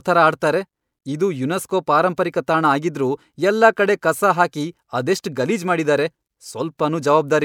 ಥರ ಆಡ್ತಾರೆ? ಇದು ಯುನೆಸ್ಕೋ ಪಾರಂಪರಿಕ ತಾಣ ಆಗಿದ್ರೂ ಎಲ್ಲಾ ಕಡೆ ಕಸ ಹಾಕಿ ಅದೆಷ್ಟ್ ಗಲೀಜ್ ಮಾಡಿದಾರೆ. ಸ್ವಲ್ಪನೂ ಜವಾಬ್ದಾರಿ